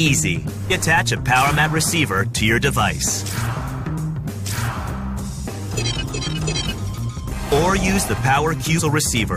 easy. attach a power mat receiver to your device. Or use the PowerCube Receiver.